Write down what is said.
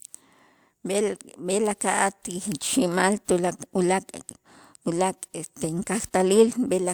B'el b'el aka'aj ti xi'mal tu laak' ulaak' ulaak' esten kajtalil b'el